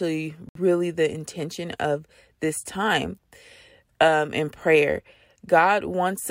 actually really the intention of this time um, in prayer. God wants